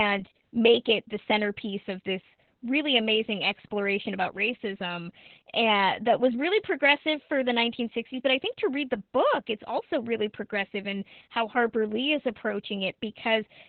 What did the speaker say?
and make it the centerpiece of this really amazing exploration about racism uh, that was really progressive for the 1960s. But I think to read the book, it's also really progressive in how Harper Lee is approaching it because